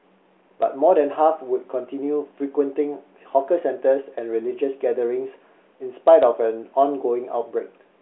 but more than half would continue frequenting hawker centres and religious gatherings in spite of an ongoing outbreak